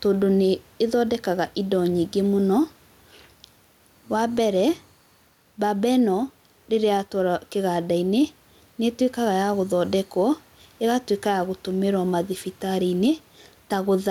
tondũ nĩ ĩthondekaga indo nyingĩ mũno. Wa mbere, mbamba ĩno rĩrĩa yatwarwo kĩganda-inĩ, nĩ ĩtuĩkaga ya gũthondekwo ĩgatuĩka ya gũtũmĩrwo mathibitari-inĩ, ta